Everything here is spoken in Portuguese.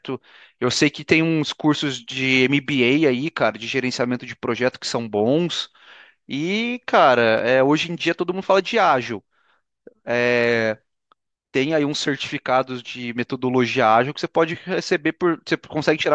eu sei que tem uns cursos de MBA aí, cara, de gerenciamento de projeto que são bons. E, cara, é, hoje em dia todo mundo fala de ágil tem aí uns certificados de metodologia ágil que você pode receber por, você consegue tirar